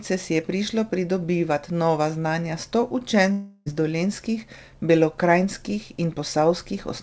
si je prišlo pridobivat nova znanja sto učencev iz dolenjskih, belokranjskih in posavskih